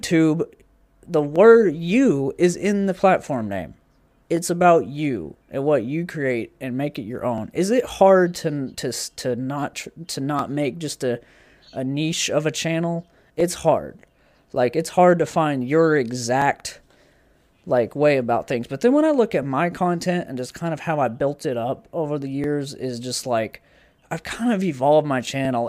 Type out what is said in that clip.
YouTube, the word you is in the platform name. It's about you and what you create and make it your own. Is it hard to to to not to not make just a a niche of a channel? It's hard. Like it's hard to find your exact like way about things. But then when I look at my content and just kind of how I built it up over the years is just like I've kind of evolved my channel